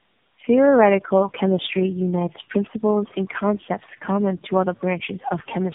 Theoretical chemistry unites principles and concepts common to all branches of